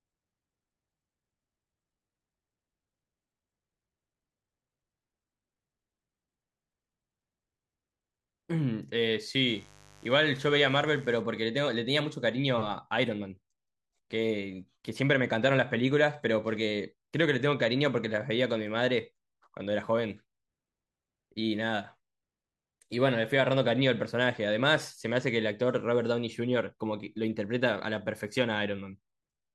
Eh, sí. Igual yo veía Marvel, pero porque le tengo, le tenía mucho cariño a Iron Man, que, que siempre me encantaron las películas, pero porque creo que le tengo cariño porque las veía con mi madre cuando era joven. Y nada. Y bueno, le fui agarrando cariño al personaje. Además, se me hace que el actor Robert Downey Jr. como que lo interpreta a la perfección a Iron Man.